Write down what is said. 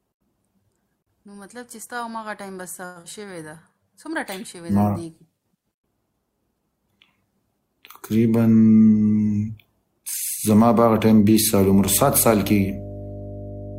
نو مطلب چې ستا هماغه ټایم بس شوې ده څومره ټایم شوې ده دې تقریبا زما باغه ټایم 20 سال عمر 7 سال کېږي